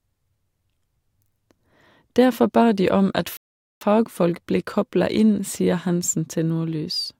Derfor ba de om at fagfolk ble kobla inn, sier Hansen til Nordlys.